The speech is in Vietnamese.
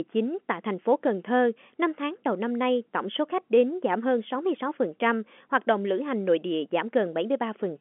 tại thành phố Cần Thơ, năm tháng đầu năm nay, tổng số khách đến giảm hơn 66%, hoạt động lữ hành nội địa giảm gần 73%,